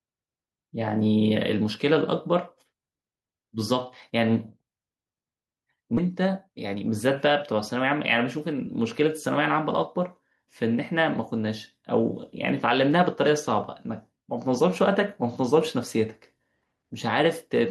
يعني المشكله الاكبر بالظبط يعني انت يعني بالذات بقى بتوع الثانويه العامه يعني بشوف ان مشكله الثانويه العامه الاكبر في ان احنا ما كناش او يعني اتعلمناها بالطريقه الصعبه انك ما بتنظمش وقتك وما بتنظمش نفسيتك مش عارف ت- ت-